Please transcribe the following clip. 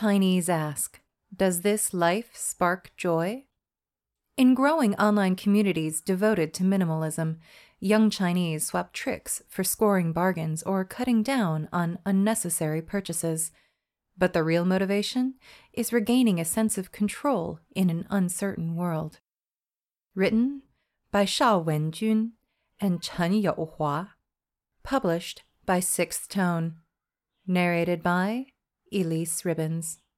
Chinese ask Does this life spark joy? In growing online communities devoted to minimalism, young Chinese swap tricks for scoring bargains or cutting down on unnecessary purchases. But the real motivation is regaining a sense of control in an uncertain world. Written by Shao Wenjun and Chen Youhua. Published by Sixth Tone. Narrated by Elyse Ribbons.